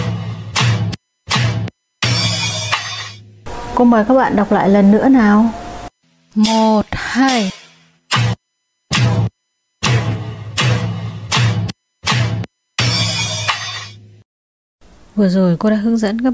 Cô mời các bạn đọc lại lần nữa nào. một hai Vừa rồi cô đã hướng dẫn các